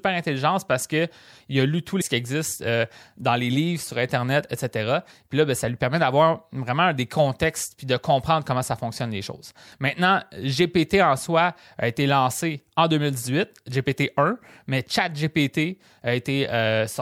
intelligence parce qu'il a lu tous qui existent dans les livres, sur Internet, etc. Puis là, ben, ça lui permet d'avoir vraiment des contextes puis de comprendre comment ça fonctionne les choses. Maintenant, GPT en soi, a été lancé en 2018, GPT-1, mais ChatGPT a été euh,